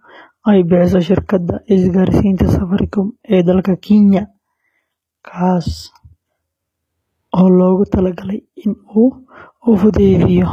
ay bixiso shirkadda isgaarsiinta Safaricom ee dalka Kenya, kaas oo loogu talagalay in uu u fududeeyo